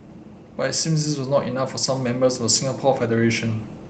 but it seems this was not enough for some members of the Singapore federation